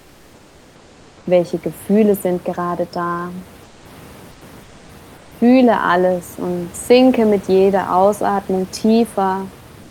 Welche Gefühle sind gerade da? Fühle alles und sinke mit jeder Ausatmung tiefer